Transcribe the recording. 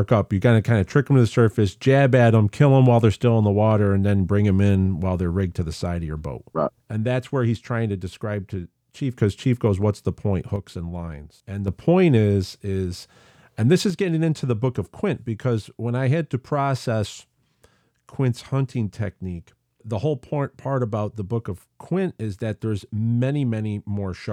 up. You got to kind of trick them to the surface, jab at them, kill them while they're still in the water, and then bring them in while they're rigged to the side of your boat. Right. And that's where he's trying to describe to Chief because Chief goes, "What's the point? Hooks and lines." And the point is, is and this is getting into the book of Quint because when I had to process Quint's hunting technique, the whole part part about the book of Quint is that there's many, many more